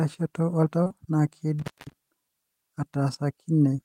enkitasheto oltau na kidim atasakine